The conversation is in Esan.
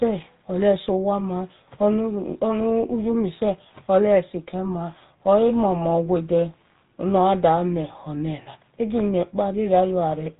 mama uwo de nima yan da gha meh elena egu rekpa gha ye ela ogha